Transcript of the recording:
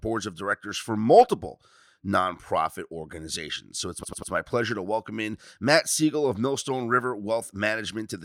boards of directors for multiple nonprofit organizations. So it's my pleasure to welcome in Matt Siegel of Millstone River Wealth Management to the